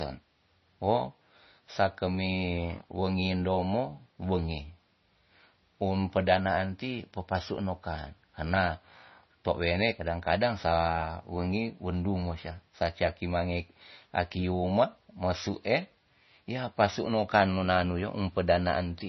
wo sake mi wengindomu wengi um pedanaan ti po pasu mokan karena tou wene kadang kadang sala wengi wemdung mu sia sa si aki mange aki uma mo su e ya pasu mokan menanu yo pedaanan ti'i